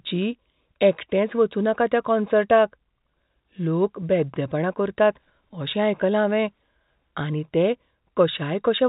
सुची. एकटेंच वचूं नाका त्या कॉन्सर्टाक. लोक बेबदेपणां करतात अशें आयकलां हांवें आनी ते कशायकशे